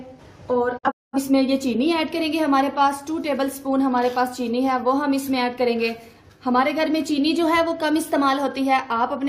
और अब हम इसमें ये चीनी ऐड करेंगे हमारे पास टू टेबल स्पून हमारे पास चीनी है वो हम इसमें ऐड करेंगे हमारे घर में चीनी जो है वो कम इस्तेमाल होती है आप अपने